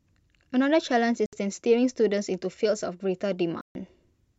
another challenge is in steering students into fields of greater demand